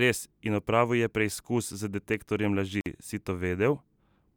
res, in opravil je preizkus z detektorjem laži, si to vedel?